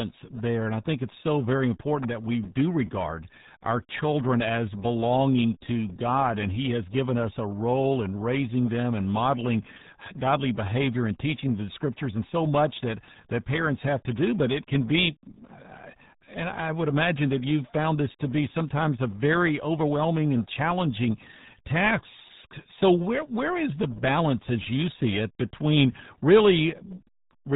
there. And I think it's so very important that we do regard our children as belonging to God. And He has given us a role in raising them and modeling godly behavior and teaching the scriptures and so much that, that parents have to do. But it can be, and I would imagine that you've found this to be sometimes a very overwhelming and challenging task. So where where is the balance as you see it between really